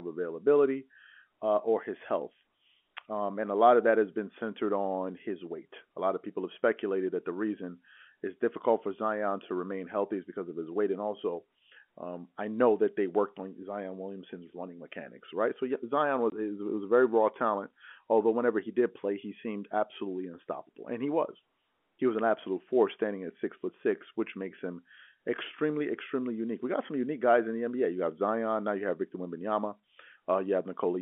of availability uh, or his health. Um, and a lot of that has been centered on his weight. A lot of people have speculated that the reason it's difficult for Zion to remain healthy is because of his weight. And also, um, I know that they worked on Zion Williamson's running mechanics, right? So Zion was, is, was a very raw talent, although whenever he did play, he seemed absolutely unstoppable. And he was. He was an absolute force standing at six foot six, which makes him extremely, extremely unique. We got some unique guys in the NBA. You have Zion, now you have Victor Wembanyama, uh, you have Nikola